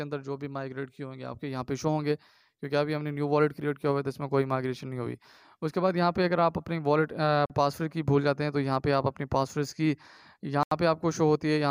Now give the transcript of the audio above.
अंदर जो भी माइग्रेट किए होंगे आपके यहाँ पे शो होंगे क्योंकि अभी हमने न्यू वॉलेट क्रिएट किया हुआ है तो इसमें कोई माइग्रेशन नहीं हुई उसके बाद यहाँ पे अगर आप अपनी वॉलेट पासवर्ड की भूल जाते हैं तो यहाँ पे आप अपनी पासवर्ड की यहाँ पे आपको शो होती है यहाँ